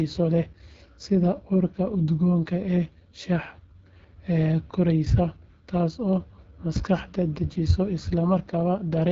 xiiso leh sida urta udgoon ee shaaha koraysa taasoo maskaxda dejisa isla markaana dareen